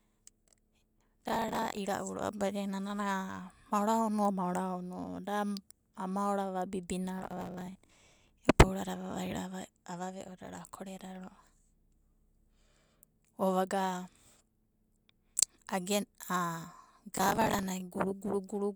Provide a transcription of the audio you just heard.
da ara ira'u ro'ava badina nana maora vabibina ro'ava vavaina. E'u paurada avavai ro'ava ava ve'oda ro'ava, akoreda ro'ava, o vaga agen a gavaranai guru, guru,